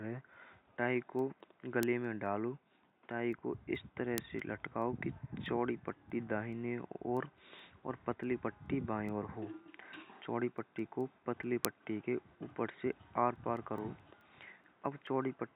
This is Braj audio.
है। टाई को गले में डालूँ। टाई को इस तरह से लटकाओ कि चोड़ी पट्टी दाहिने ओर। और पतली पट्टी बाई ओर हो। चोड़ी पट्टी को पतली पट्टी के ऊपर से आर पार करो। अब चोड़ी